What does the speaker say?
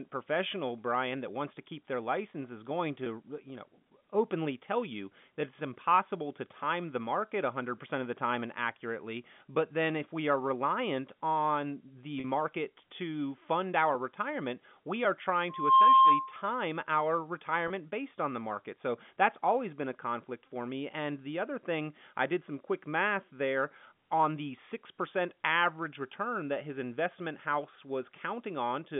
professional, Brian, that wants to keep their license is going to, you know, openly tell you that it's impossible to time the market 100% of the time and accurately. But then, if we are reliant on the market to fund our retirement, we are trying to essentially time our retirement based on the market. So that's always been a conflict for me. And the other thing, I did some quick math there on the 6% average return that his investment house was counting on to